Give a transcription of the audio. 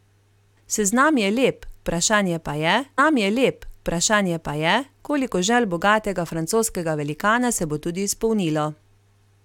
Seznam je lep, vprašanje pa je, koliko želj bogatega francoskega velikana se bo tudi izpolnilo.